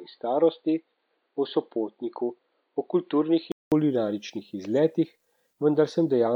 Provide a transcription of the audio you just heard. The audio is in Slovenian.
starosti, o sopotniku, o kulturnih in kulinaričnih izletih, vendar sem